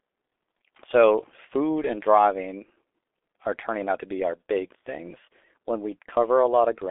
So, food and driving are turning out to be our big things when we cover a lot of